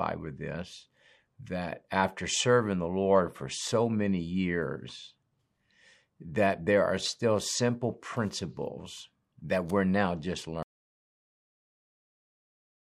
with this, that after serving the Lord for so many years, that there are still simple principles that we're now just learning,